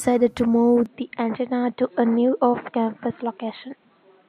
decided to move the antenna to a new off campus location.